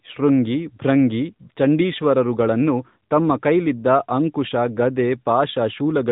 ಶೃಂಗಿ ಭೃಂಗಿ ಚಂಡೀಶ್ವರರುಗಳನ್ನು ತಮ್ಮ ಕೈಲಿದ್ದ ಅಂಕುಶ ಗದೆ ಪಾಶ ಶೂಲಗಳಿಂದ